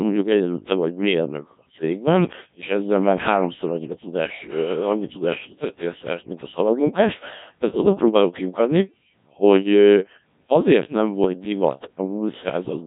mondjuk egyedül te vagy mérnök a cégben, és ezzel már háromszor annyira tudás, annyi tudásra tettél szert, mint a szalagmunkás. Tehát oda próbálok kiukadni, hogy azért nem volt divat a múlt században